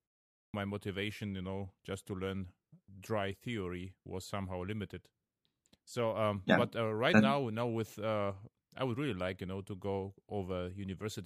my motivation, you know, just to learn dry theory was somehow limited. So, um, yeah. but uh, right now, now with uh, I would really like, you know, to go over university